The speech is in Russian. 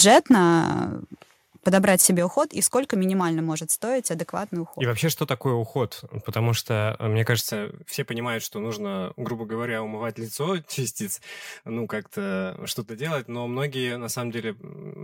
бюджетно подобрать себе уход и сколько минимально может стоить адекватный уход. И вообще, что такое уход? Потому что, мне кажется, все понимают, что нужно, грубо говоря, умывать лицо частиц, ну, как-то что-то делать, но многие, на самом деле,